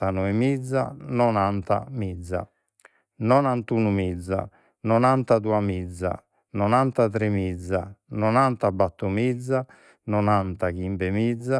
ottantanoemiza nonantamiza nonantunumiza nonantaduamiza nonantatremiza nonantabattomiza nonantachimbemiza